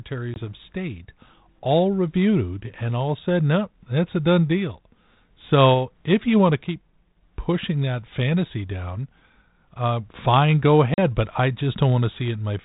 secretaries of state, all reviewed and all said, no, that's a done deal. So if you want to keep pushing that fantasy down, uh, fine, go ahead. But I just don't want to see it in my